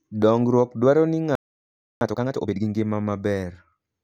Dongruok dwaro ni ng'ato ka ng'ato obed gi ngima maber.